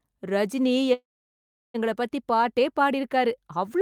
ரஜினி எங்கள பத்தி பாட்டே பாடிருக்கார், அவ்ளோ